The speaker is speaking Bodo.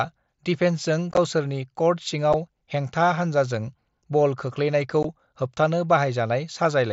डिफेन्सजों गावसोरनि क'र्ट सिङाव हेंथा हानजाजों बल खोख्लैनायखौ होबथानो बाहायजानाय साजायलायफोर।